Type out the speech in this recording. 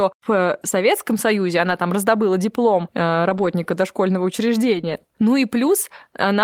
в Советском Союзе. Она там раздобыла диплом э, работника дошкольного учреждения. Ну и плюс, э,